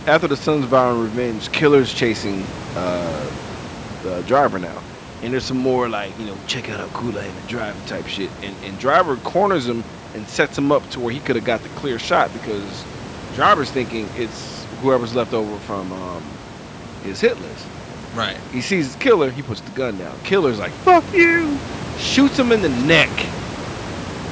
after the son's violent revenge, killer's chasing uh, the driver now, and there's some more like you know, check out how cool I am at driving type shit, and and driver corners him and sets him up to where he could have got the clear shot because driver's thinking it's whoever's left over from um his hit list. Right. He sees his killer. He puts the gun down. Killer's like, fuck you. Shoots him in the neck.